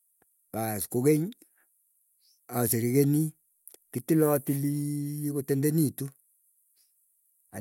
Bas kokeny asirikeny kitilalatilii kotendenitu